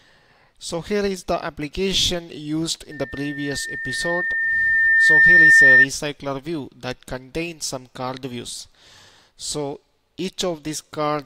So here is the application used in the previous episode. So here is a recycler view that contains some card views. So each of these card